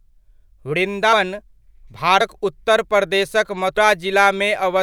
वृन्दावन, भारतक उत्तर प्रदेशक मथुरा जिलामे